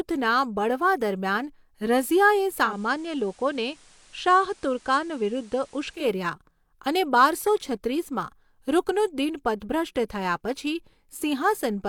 વિરુદ્ધના બળવા દરમિયાન, રઝિયાએ સામાન્ય લોકોને શાહ તુર્કાન વિરુદ્ધ ઉશ્કેર્યા, અને બારસો છત્રીસમાં રુકનુદ્દીન પદભ્રષ્ટ થયા પછી સિંહાસન